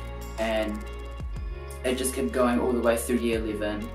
And it just kept going all the way through year 11.